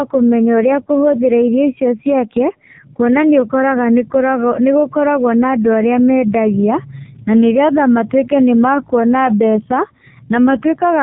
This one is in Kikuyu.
kumenya ũrĩa akũhũthĩra irio icio ciake kuona nĩũkoraga nĩgũkoragwo na andũ arĩa mendagia, na nĩgetha matuĩke nĩ makuona mbeca na matuĩkaga